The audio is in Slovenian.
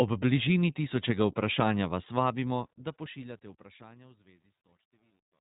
Ob bližini tisočega vprašanja vas vabimo, da pošiljate vprašanja v zvezi s to številko.